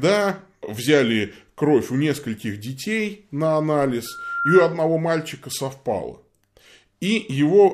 тогда взяли кровь у нескольких детей на анализ, и у одного мальчика совпало. И его